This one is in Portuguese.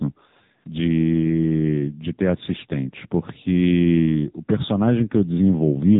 de, de ter assistentes, porque o personagem que eu desenvolvi,